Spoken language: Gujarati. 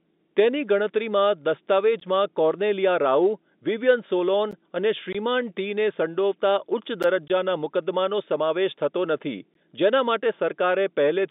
તેની ગણતરીમાં, દસ્તાવેજમાં કોર્નેલિયા રાઉ, વિવિયન સોલોન અને 'શ્રીમાન ટી' ને સંડોવતા ઉચ્ચ દરજ્જાના મુકદ્દમાનો સમાવેશ થતો નથી, જેના માટે સરકારે પહેલેથી